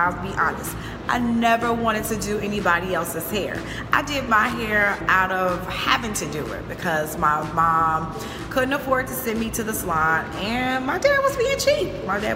be honest. I never wanted to do anybody else's hair. I did my hair out of having to do it because my mom couldn't afford to send me to the salon and my dad was being cheap. My dad